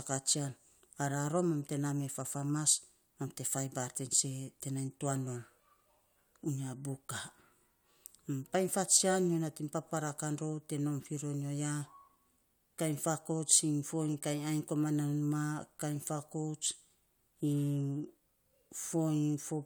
kaatsian araa rom mam te naa mee fafamas mam te faibaar ten sei ee te nai tuan non unya buka. painy fats tsian nyo paparaa rou te nom fei rom nyo ya kainy faakoutsiny foiny kainy ainy koman na numaa, kainy faakouts iny foiny fop